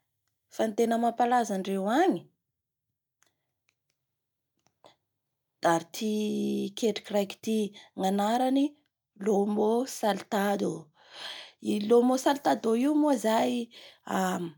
ny hany malaza agny da ceviche io zany ro tena speciaité ny